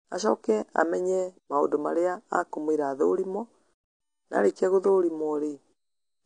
acoke amenye maũndũ marĩa akũmũira athũrimwo na arĩkia gũthũrimwo rĩ